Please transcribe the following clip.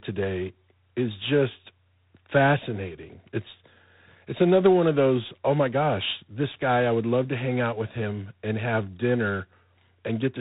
today is just fascinating. It's it's another one of those, oh my gosh, this guy, I would love to hang out with him and have dinner and get to